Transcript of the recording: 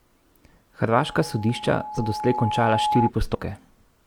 Hrvaška sodišča so doslej končala štiri postopke.